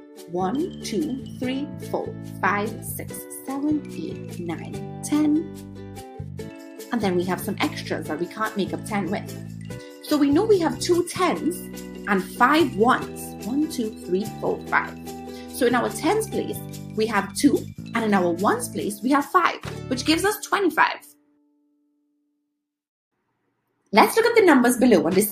1, 2, 3, 4, 5, 6, 7, 8, 9, 10 and then we have some extras that we can't make up 10 with. So we know we have two tens and five ones. One, two, three, four, five. So in our tens place, we have two, and in our ones place, we have five, which gives us 25. Let's look at the numbers below and